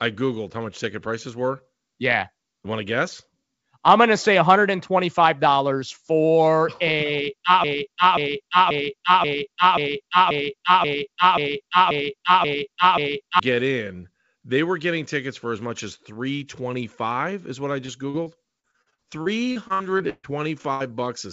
I googled how much ticket prices were. Yeah. Want to guess? I'm going to say $125 for a. I'm get in. They were getting tickets for as much as 325 is what I just googled. 325 bucks a